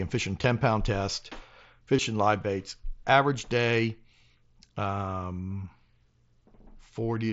I'm fishing 10 pound test, fishing live baits. Average day, um, 40